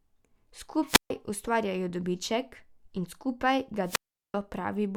Skupaj ustvarjajo dobiček in skupaj ga pravi